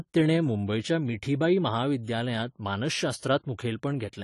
तिणें मुंबयच्या मिठीबाई महाविद्यालयांत मानसशास्त्रांत मुखेलपण घेतलें.